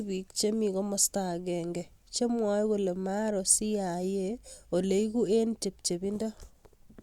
biik chemi kimasta agenge chemwae kole maaro CIA ole egu eng chepchepindo